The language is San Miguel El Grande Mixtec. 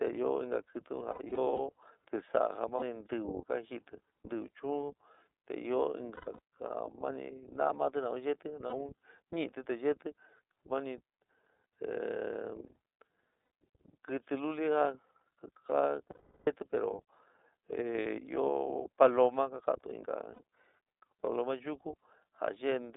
te ɨó inka kɨtɨ un ja ɨó tisaá ja mani ntɨvɨ ka jɨti, ntɨvɨ chu'un te ɨó inka ja mani na'á mati nu yeéti nu ni'ití te yeéti mani ehh kɨtɨ luli ja jaa yeéti pero ehh ɨó paloma ka ka'antu inka paloma yuku ja yeé